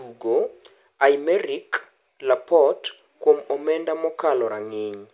jadugo Aymeric Laporte kwom omenda mokalo rang'iny